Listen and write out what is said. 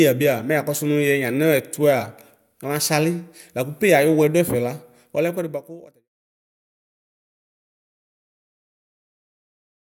biaa me yakosu nu yɛ yanetuɛa olasali, laku peya ayuwuɛ duɛfɛla, olekuedi buakuu otabiafɔna. Afonekele ubui dini aɔna. Aonezi